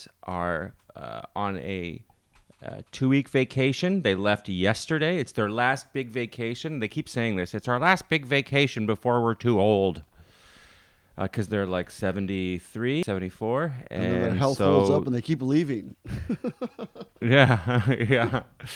are uh, on a uh, two week vacation. They left yesterday. It's their last big vacation. They keep saying this it's our last big vacation before we're too old. Because uh, they're like 73, 74. And, and their health so, holds up and they keep leaving. yeah. yeah.